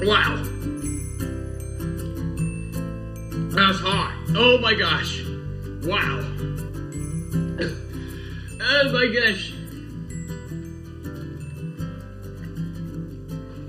Wow. That's hot. Oh my gosh. Wow. oh my gosh.